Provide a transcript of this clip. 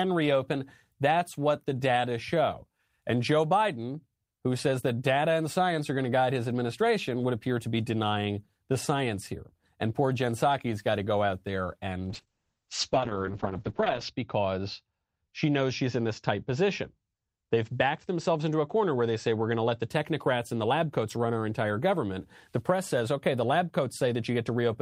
reopen. That's what the data show. And Joe Biden, who says that data and science are going to guide his administration, would appear to be denying the science here. And poor Jen Psaki's got to go out there and sputter in front of the press because she knows she's in this tight position. They've backed themselves into a corner where they say, we're going to let the technocrats and the lab coats run our entire government. The press says, okay, the lab coats say that you get to reopen